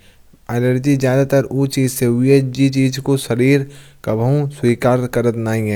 एलर्जी ज्यादातर उस चीज से होती है जिसे शरीर अपना स्वीकार नहीं करता।